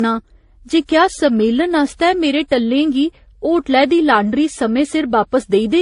ना आं जे क्या सम्मेलन आस्तै मेरे टल्लें गी होटलै दी लांडरी समें सिर बापस देई